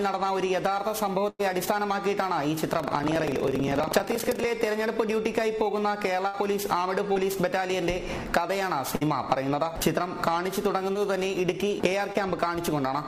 നടന്ന ഒരു യഥാർത്ഥ സംഭവത്തെ അടിസ്ഥാനമാക്കിയിട്ടാണ് ഈ ചിത്രം അണിയറയിൽ ഒരുങ്ങിയത് ഛത്തീസ്ഗഡിലെ തെരഞ്ഞെടുപ്പ് ഡ്യൂട്ടിക്കായി പോകുന്ന കേരള പോലീസ് ആമഡ് പോലീസ് ബറ്റാലിയന്റെ കഥയാണ് സിനിമ പറയുന്നത് ചിത്രം കാണിച്ചു തുടങ്ങുന്നത് തന്നെ ഇടുക്കി എ ആർ ക്യാമ്പ് കാണിച്ചുകൊണ്ടാണ്